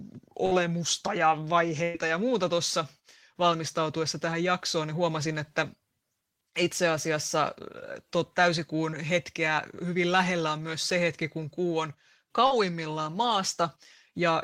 olemusta ja vaiheita ja muuta tuossa valmistautuessa tähän jaksoon, niin huomasin, että itse asiassa äh, tuo täysikuun hetkeä hyvin lähellä on myös se hetki, kun kuu on kauimmillaan maasta ja,